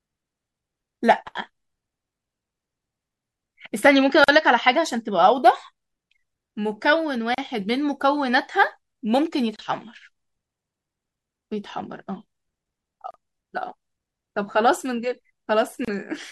لا استني ممكن اقول لك على حاجه عشان تبقى اوضح مكون واحد من مكوناتها ممكن يتحمر بيتحمر اه لا طب خلاص من غير خلاص من...